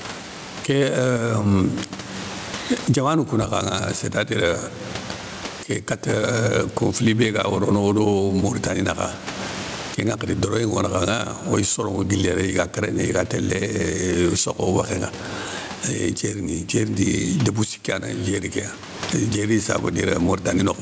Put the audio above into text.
Ké euuhh diamanou kou nakhanŋa sé ta dire, ké kata confli bé ga rono odo mourtani nakha, kén ŋakhati doroyé nŋo nakhanŋa, oy soronva guili yéré iga kéréné iga télé sokho wokhéŋa, ay diérini diérini, débou siki yani diéri ké ya, diéri sa veu dire mourtani nokho,